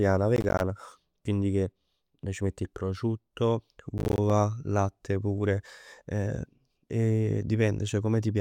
vegana, quindi che ci metti il prosciutto, uova, latte pure. E dipende come ti